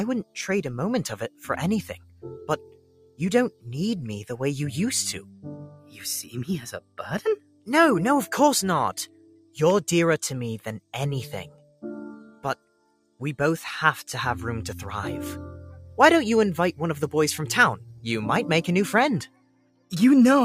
wouldn't trade a moment of it for anything. But you don't need me the way you used to. You see me as a burden? No, no, of course not. You're dearer to me than anything. But we both have to have room to thrive. Why don't you invite one of the boys from town? You might make a new friend. You know